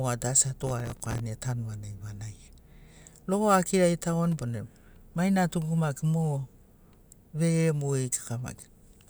moga tu asi atugarekwaiani etanu vanagi vanagini logo akirari tagoani bona mai natugu maki mo verere mogeri kika maki